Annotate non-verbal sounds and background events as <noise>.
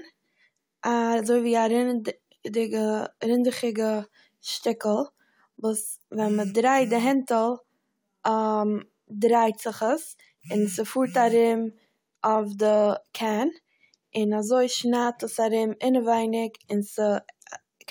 אזוי ווי א רינעדיגע- רונדעכיגע שטיקל וואס ווען <noise> מ'דרייט די הענטל <hesitation> דרייט זיך עס <noise> און ס'פארט ארום אויף די קען און אזוי שנייד עס ארום אינעווייניג און ס'קען